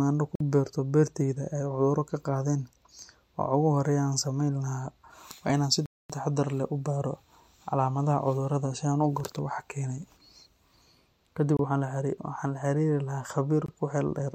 tamaandho ku beerto beertayda ay cudurro ka qaadeen, waxa ugu horreeya ee aan sameyn lahaa waa in aan si taxaddar leh u baadho calaamadaha cudurrada si aan u garto waxa keenay. Kadib waxaan la xiriiri lahaa khabiir ku xeel dheer